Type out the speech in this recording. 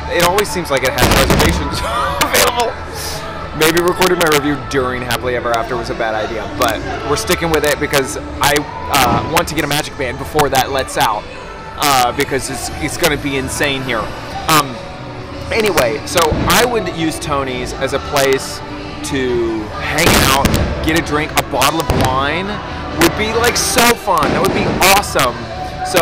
it always seems like it has reservations available. Maybe recording my review during Happily Ever After was a bad idea, but we're sticking with it because I uh, want to get a Magic Band before that lets out uh, because it's, it's going to be insane here. Um, anyway, so I would use Tony's as a place to hang out, get a drink, a bottle of wine would be like so fun. That would be awesome.